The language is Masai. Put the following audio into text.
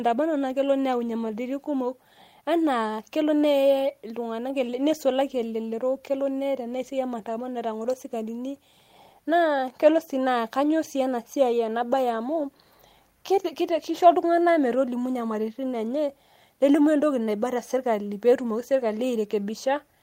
maandamano naa kelo neyau nyamalitin kumok, anaa kelo neye iltung'anak neisulaki elelero, kelo neye tenasiai emaandamano etang'oro sikarini naa kelo sii naa kanyorr sii ena bae amu keisho iltung'anak metolimu nyamalitin enye, nelimu entoki naiba teserkali peetumoki serkali airekebisha